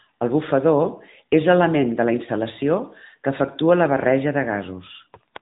El bufador és l'element de la instal·lació que efectua la barreja de gasos.